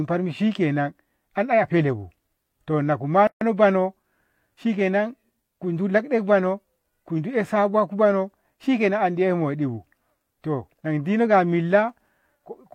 bammi shikenan aiya felebu to anku bono shikenan kude lekɗa bono ku'idi sallah ku a bono shikenan andi 'ya moɗibu to indina ga millah ko-